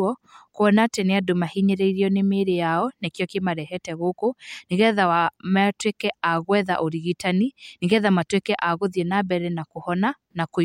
kũona atĩ nĩ andũ mahinyĩrĩirio nĩ mĩrĩ yao nĩkĩo kĩmarehete gũkũ, nĩgetha matuĩke a gwetha ũrigitani, nĩgetha matuĩke agũthiĩ na mbere na kũhona na